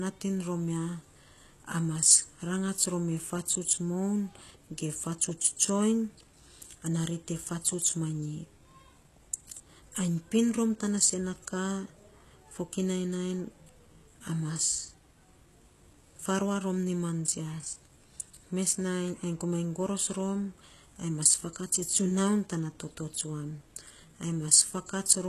nat ya, nyi mas rangats rom e faatsuts manyi. Anyi pin rom tana isen na kaa fokinai nainy ainy mas faarua rom nimam jias. Mes nainy nyi komainy goros rom ainy mas fakats e tsunaun tana toto tsuam. Anyi mas faakats